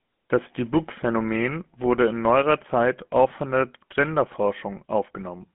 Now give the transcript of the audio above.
Das Dibbuk-Phänomen wurde in neuerer Zeit auch von der Genderforschung aufgenommen.